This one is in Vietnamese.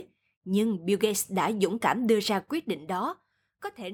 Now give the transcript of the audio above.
Nhưng Bill Gates đã dũng cảm đưa ra quyết định đó. Có thể